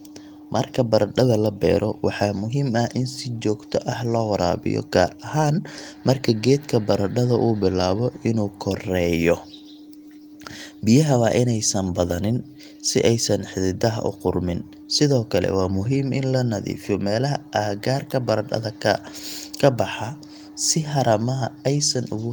Marka baradhada la beero, waxaa muhiim ah in si joogto ah loo waraabiyo, gaar ahaan marka geedka baradhada uu bilaabo inuu koreeyo. Biyaha waa inaysan badanin si aysan xididaha u qudhmin. Sidoo kale, waa muhiim in la nadiifiyo meelaha agagaarka baradhada ka baxa si haramaha aysan uga